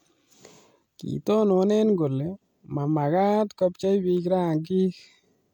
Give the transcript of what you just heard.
kitonone kole ma mekat kobchei biik rangik